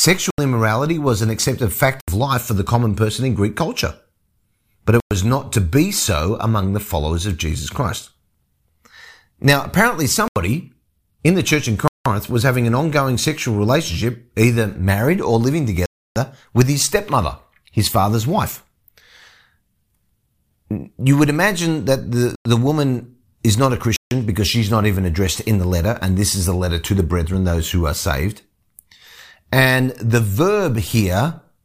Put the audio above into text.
Sexual immorality was an accepted fact of life for the common person in Greek culture, but it was not to be so among the followers of Jesus Christ. Now, apparently somebody in the church in Corinth was having an ongoing sexual relationship, either married or living together, with his stepmother, his father's wife. You would imagine that the, the woman is not a Christian because she's not even addressed in the letter, and this is a letter to the brethren, those who are saved. And the verb here,